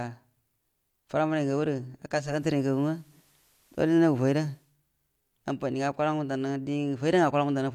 fəra mare ngagu gərə gaka sakandare ngagu ngwə dole nənagu fay da anfanie ngə akula ngundan ‘a, die fay da ngə akula mundum